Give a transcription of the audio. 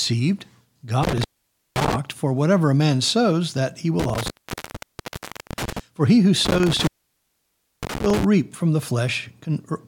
deceived. God mocked, for whatever a man sows, that he will For he who reap from the flesh